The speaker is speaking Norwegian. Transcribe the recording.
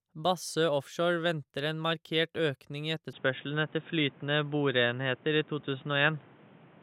Bassøe Offshore venter en markert økning i etterspørselen etter flytende boreenheter i 2001.